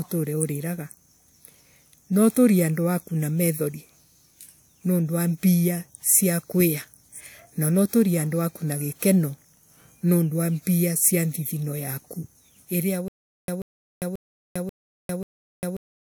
uture uviraga. nwa uturie andu aku na methori nundu wa mbia sia kwiya na nwauturie andu aku na gikeno niundu wa mbia sia thithino yaku iria we